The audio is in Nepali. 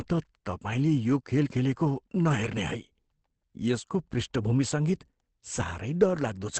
त तपाईँले यो खेल खेलेको नहेर्ने है। यसको पृष्ठभूमि सङ्गीत साह्रै डरलाग्दो छ!